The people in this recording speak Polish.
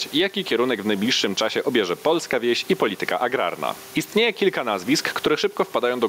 jaki kierunek w najbliższym czasie obierze polska wieś i polityka agrarna. Istnieje kilka nazwisk, które szybko wpadają do